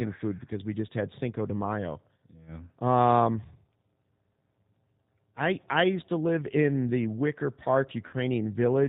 oh. food because we just had Cinco de Mayo. Yeah. Um. I, I used to live in the Wicker Park Ukrainian Village